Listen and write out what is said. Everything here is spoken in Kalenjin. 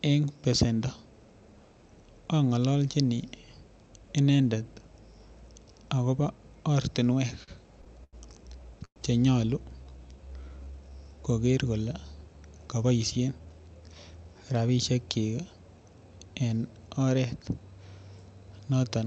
en besendo ongololchini inendet akobo ortinwek chenyolu kigeer kole kiboishen rabishek chik en oret niton